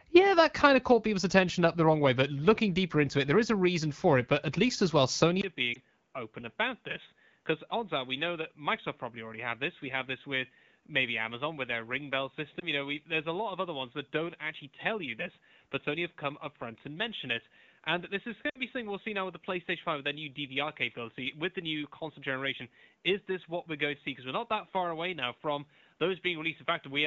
yeah, that kind of caught people's attention up the wrong way, but looking deeper into it, there is a reason for it, but at least as well, Sony are being open about this. Because odds are we know that Microsoft probably already have this. We have this with maybe Amazon with their Ring Bell system. You know, there's a lot of other ones that don't actually tell you this, but Sony have come up front and mentioned it. And this is going be something we'll see now with the PlayStation 5 with their new DVR capability, with the new console generation. Is this what we're going to see? Because we're not that far away now from those being released. In fact, we